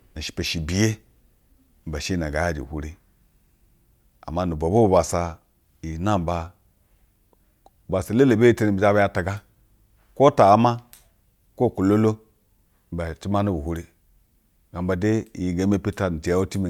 na shɛpa shɛ biye ibɛ shɛ iyi nɛ ngaa yajɛ hwuri. Ama nu ubwobwu bubassa iyi namba bubassa elele ebi heteni bɛ zhɛ bi hiɛg tɛga, kwo ta ama kwo kwulolo bɛ latumanɛ bu hwuri. Gamba de iyi ngee mepi ta ni tɛ yɛu ti mi